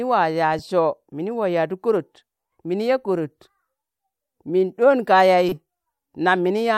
wa ya soọ, mini wa yaadụ korot, mini yaa korot, min ɗọon ka yayi nam mini yaan